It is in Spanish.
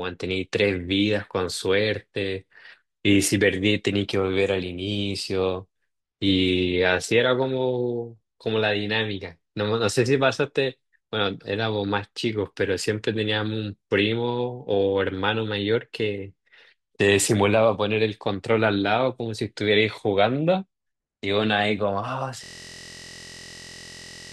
weón, tení tres vidas con suerte, y si perdí tení que volver al inicio, y así era como, como la dinámica. No, no sé si pasaste, bueno, éramos más chicos, pero siempre teníamos un primo o hermano mayor que te simulaba poner el control al lado como si estuvierais jugando, y uno ahí como, ah, sí,